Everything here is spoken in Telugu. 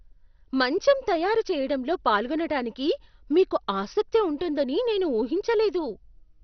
మంచం తయారు చేయటంలో పాల్గొనటానికి మీకు ఆసక్తి ఉంటుందని నేను ఊహించలేదు.